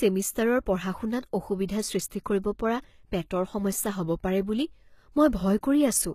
ছেমিষ্টাৰৰ পঢ়া শুনাত অসুবিধা সৃষ্টি কৰিব পৰা পেটৰ সমস্যা হ'ব পাৰে বুলি মই ভয় কৰি আছোঁ।